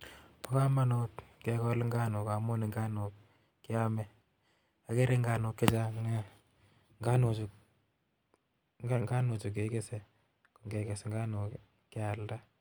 Bo komonut kegol inganuk, ngamun inganuk I kiome, agere nganuk chechang nia, nganuchu kekese, ak ingekes nganuk kealda